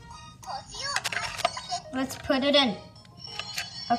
Let's put it in.